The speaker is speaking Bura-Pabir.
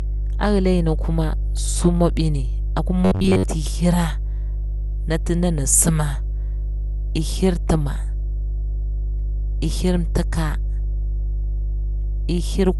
a hila yini kuma ana wala kwakuta diyaa zima miwuta ana kiskiri. a hila yini kuma sum moɓini akwa mmoɓiyar na ti hira nati ndana sima, iyi hir tima iyi hir mtika iyi hir